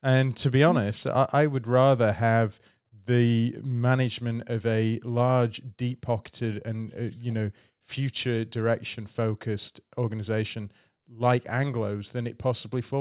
And to be hmm. honest, I, I would rather have the management of a large, deep pocketed, and uh, you know future direction focused organization like Anglos than it possibly falling